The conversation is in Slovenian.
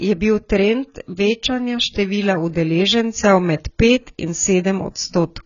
je bil trend večanja števila udeležencev med pet in sedem odstotkov.